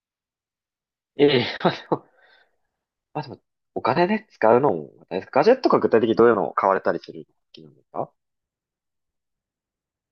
ええ、まあでもまあでも、お金で使うのも、ですかガジェットが具体的にどういうのを買われたりするのが好きなんですか